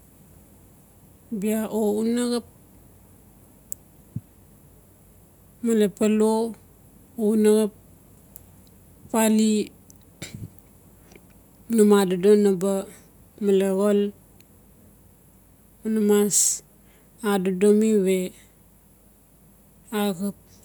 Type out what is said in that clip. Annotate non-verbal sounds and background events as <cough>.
Bia o una xap male palo o una xap <unintelligible> num adodo naba <unintelligible> una mas adodomi we axap